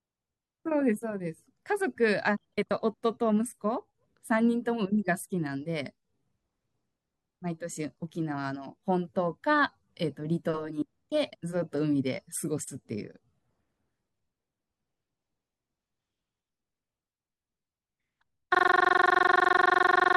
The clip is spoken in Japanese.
そうです、そうです。家族、あ、えっと、夫と息子、3人とも海が好きなんで、毎年沖縄の本島か、えっと、離島に行ってずっと海で過ごすっていう。あ、時